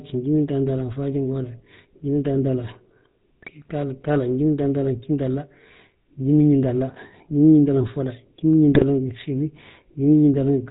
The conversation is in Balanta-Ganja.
njimintahtaala ngi faajingooda, njimintahtaala ngi gtahtaala, njimintahtaala ngi gjintahla, njiminjintahla, njiminjintahla ngi ffoda, njiminjintahla ngi gsibi. njiminjintahla ngi